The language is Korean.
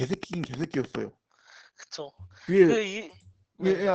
개새끼긴 개새끼였어요. 그쵸. 그그 이, 네. 예, 아,